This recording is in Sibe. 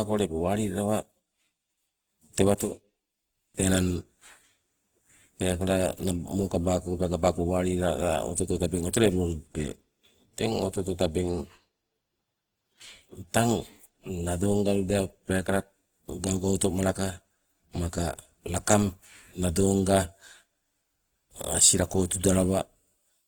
lepo wali lalawa tewato, enang peekaba ka mokabako walilala oto oto tabeng oto lelunape. Teng to oto tabeng tang nadonga loida peekala gaugauto malaka mika tang nadonga asilako tudalawa